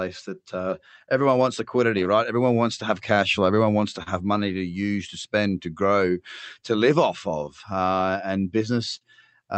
that uh, everyone wants liquidity, right? Everyone wants to have cash flow. Everyone wants to have money to use, to spend, to grow, to live off of. Uh, and business